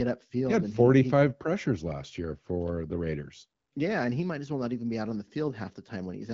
get up field. He had forty five pressures last year for the Raiders. Yeah, and he might as well not even be out on the field half the time when he's